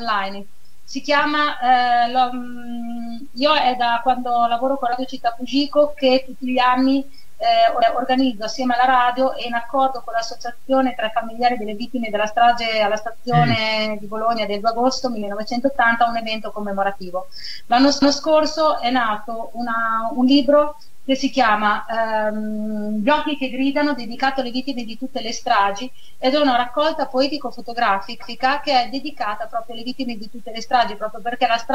online. Si chiama, eh, lo, mm, io è da quando lavoro con Radio Città Fugico che tutti gli anni eh, organizzo assieme alla radio e in accordo con l'associazione tra i familiari delle vittime della strage alla stazione mm. di Bologna del 2 agosto 1980 un evento commemorativo. L'anno scorso è nato una, un libro che si chiama ehm, Gli occhi che gridano, dedicato alle vittime di tutte le stragi, ed è una raccolta poetico-fotografica che è dedicata proprio alle vittime di tutte le stragi, proprio perché la